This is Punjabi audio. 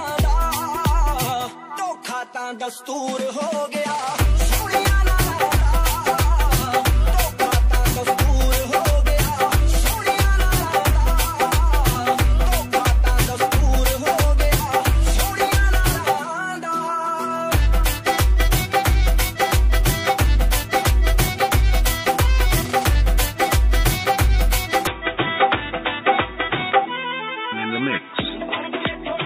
ਦਾ ਧੋਖਾ ਤਾਂ ਦਸਤੂਰ ਹੋ ਗਿਆ